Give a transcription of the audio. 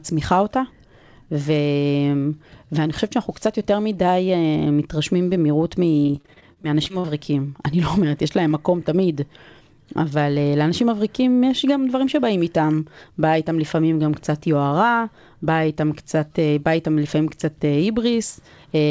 מצמיחה אותה. ו... ואני חושבת שאנחנו קצת יותר מדי אה, מתרשמים במהירות מ... מאנשים מבריקים. אני לא אומרת, יש להם מקום תמיד, אבל uh, לאנשים מבריקים יש גם דברים שבאים איתם. בא איתם לפעמים גם קצת יוהרה, בא איתם, קצת, uh, בא איתם לפעמים קצת אה, היבריס, uh,